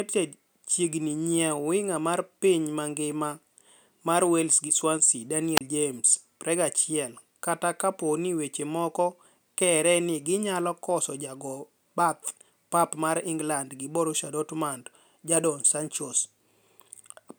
United chiegni nyiew winga mar piny mangima mar Wales gi Swansea Daniel James, 21, kata kapo ni weche moko kere ni ginyalo koso jago bath pap mar England gi Borussia Dortmund Jadon Sancho,